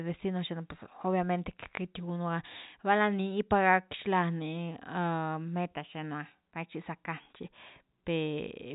destino xtenu, pues obviamente que queitiu gúnu gan, valna nii pa gack sini lani meta xthenu ah vaichi zackan chi, per,